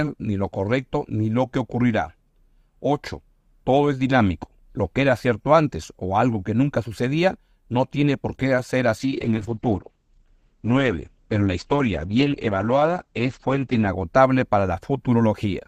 ni lo correcto, ni lo que ocurrirá. 8. Todo es dinámico. Lo que era cierto antes o algo que nunca sucedía no tiene por qué ser así en el futuro. 9 pero la historia bien evaluada es fuente inagotable para la futurología.